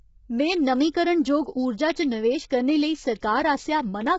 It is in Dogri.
में नमींकरणजोग ऊर्जा च नवेश करने लेई सरकार आसेआ मना